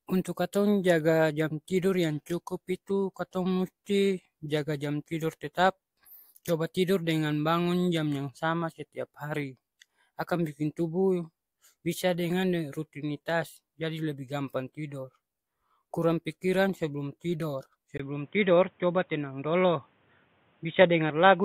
Untuk katong jaga jam tidur yang cukup itu katong musti jaga jam tidor tetap, coba tidur dengan bangun jam yang sama setiap hari. Akang biking tubuh bisa dengan rutinitas, jadi lebih gampang tidor. Kurang pikiran sebelum tidor, sebelum tidor, coba tenang dolo. Bisa dengar lagu